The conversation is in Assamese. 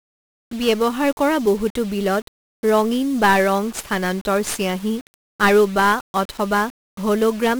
ব্যৱহাৰ কৰা বহুতো বিলত ৰঙীন বা ৰঙ-স্থানান্তৰ চিয়াঁহী আৰু বা অথবা হলোগ্ৰাম